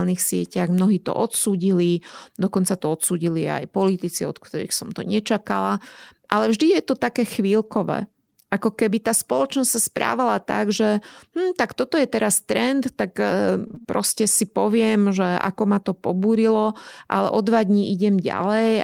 sieťach, mnohí to odsúdili, dokonca to odsúdili aj politici, od ktorých som to nečakala, ale vždy je to také chvíľkové. Ako keby tá spoločnosť sa správala tak, že hm, tak toto je teraz trend, tak e, proste si poviem, že ako ma to pobúrilo, ale o dva dní idem ďalej